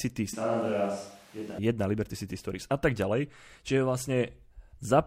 City San Andreas, GTA 1, Liberty City Stories a tak ďalej. Čiže vlastne